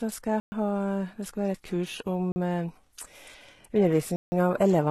da skal jeg ha Det skal være et kurs om undervisning av elever